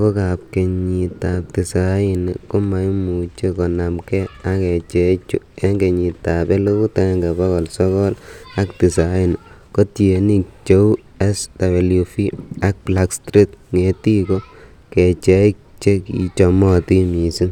ab kenyitab tisaini komaimuch konamge ak kecheichu, en kenyitab 1990,ko tienik che u SWV ak Black street Ngetik ko kecheik che kichomotin missing.